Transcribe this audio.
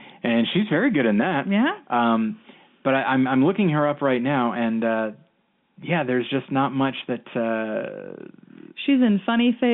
and she's very good in that. Yeah. Um, but I, am I'm, I'm looking her up right now, and uh, yeah, there's just not much that. Uh, she's in Funny